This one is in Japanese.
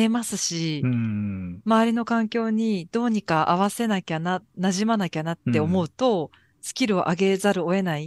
えますし、うん、周りの環境にどうにか合わせなきゃな、馴染まなきゃなって思うと、うん、スキルを上げざるを得ない